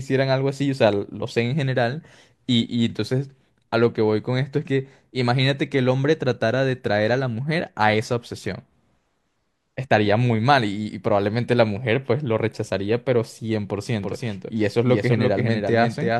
quisieran algo así, o sea, lo sé en general y, y entonces a lo que voy con esto es que imagínate que el hombre tratara de traer a la mujer a esa obsesión estaría muy mal y, y probablemente la mujer pues lo rechazaría, pero 100% Y eso es lo que generalmente hacen